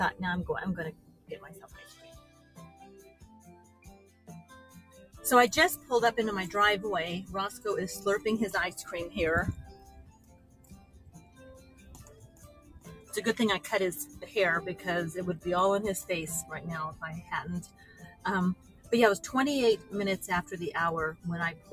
thought, now I'm going, I'm going to get myself ice cream. So I just pulled up into my driveway. Roscoe is slurping his ice cream here. It's a good thing I cut his hair because it would be all in his face right now if I hadn't. Um, but yeah, it was 28 minutes after the hour when I